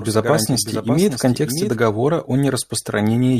о гарантиях безопасности имеет в контексте Договора о нераспространении